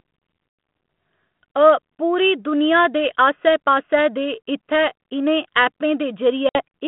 अ पूरी दुनिया दे आस्सै पास्सै दे इत्थै इ'नें ऐप्पें दे जरिेयै